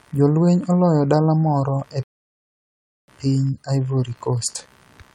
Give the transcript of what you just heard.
Jolweniy oloyo dala moro e piniy Ivory Coast